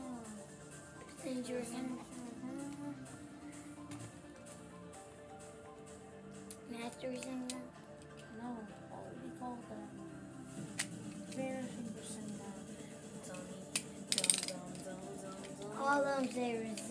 Injuring him. Masters in the... No, what would you call that? Embarrassing percentile. All of them say